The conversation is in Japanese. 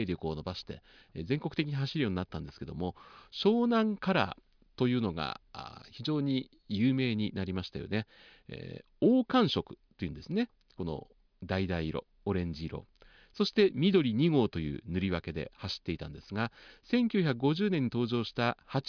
力を伸ばして、えー、全国的に走るようになったんですけども湘南カラーというのが非常に有名になりましたよね。えー、王冠色というんですねこの橙色オレンジ色そして緑2号という塗り分けで走っていたんですが1950年に登場した80